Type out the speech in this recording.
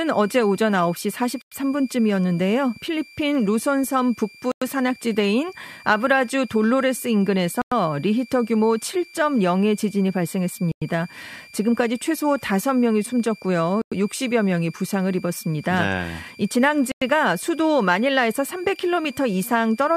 어제 오전 9시 43분쯤이었는데요. 필리핀 루손섬 북부 산악지대인 아브라주 돌로레스 인근에서 리히터 규모 7.0의 지진이 발생했습니다. 지금까지 최소 5명이 숨졌고요. 60여 명이 부상을 입었습니다. 네. 이 진앙지가 수도 마닐라에서 300km 이 이상 떨어진